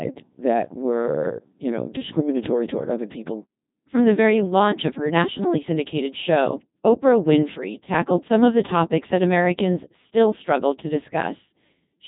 that were you know discriminatory toward other people. From the very launch of her nationally syndicated show, Oprah Winfrey tackled some of the topics that Americans still struggle to discuss.